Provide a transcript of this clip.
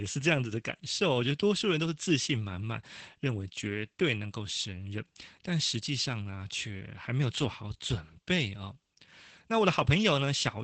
是这样子的感受。我觉得多数人都是自信满满，认为绝对能够胜任，但实际上呢，却还没有做好准备啊。那我的好朋友呢，小